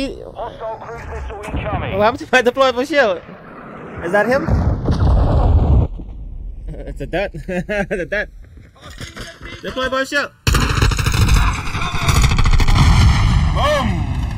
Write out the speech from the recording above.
he? Also, cruise missile incoming. What happened to my deployable shield? Is that him? it's a debt. it's a debt. Deployable shield. Boom. You